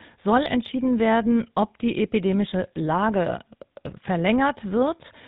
soll entschieden werden, ob die epidemische Lage äh, verlängert wird,